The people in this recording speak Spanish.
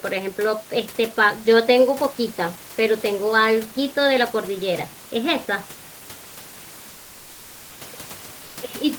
Por ejemplo, este pa- yo tengo poquita, pero tengo alguito de la cordillera. Es esa. Y